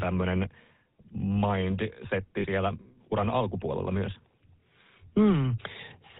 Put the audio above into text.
tämmöinen mindsetti siellä uran alkupuolella myös? Mm, se,